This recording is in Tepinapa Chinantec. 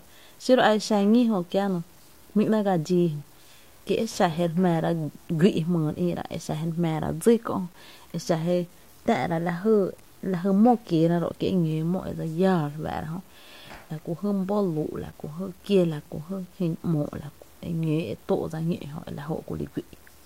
xiro a e xa ñí jö kiäno jmí’ ‘nɇɇ’ gaa dxii ki a exa je re jmⱥⱥra güi’ jmyy e re ï’ra, a e xa jé re jmⱥⱥra dsí kö’ e xa je re tä’ra lajy mó kieera ro’ ki e ñóo mó e dse iáá re fá’ra, la kú jy my bolüü’ la jy, la ku jy kié lajyn ‘moo’ lajyn, e ñóo e tóó’ dsa e jö la jóó’ kuli güi’.